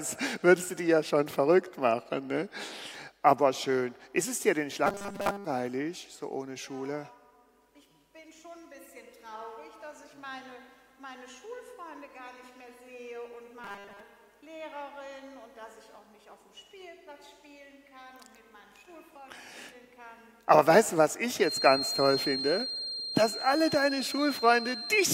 sonst würdest du die ja schon verrückt machen. Ne? Aber schön. Ist es dir denn nicht langsam langweilig, so ohne Schule? Ich bin schon ein bisschen traurig, dass ich meine, meine Schulfreunde gar nicht mehr sehe und meine Lehrerin und dass ich auch nicht auf dem Spielplatz spielen kann und mit meinen Schulfreunden spielen kann. Aber weißt du, was ich jetzt ganz toll finde? Dass alle deine Schulfreunde dich